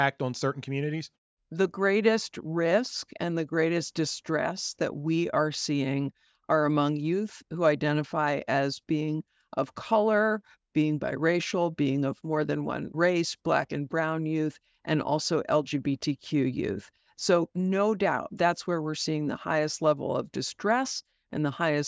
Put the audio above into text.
on certain communities? The greatest risk and the greatest distress that we are seeing are among youth who identify as being of color, being biracial, being of more than one race, black and brown youth, and also LGBTQ youth. So, no doubt that's where we're seeing the highest level of distress and the highest